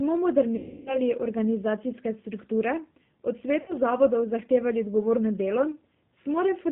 Smo modernizirali organizacijske strukture, od svetov zavodov zahtevali odgovorno delo, smo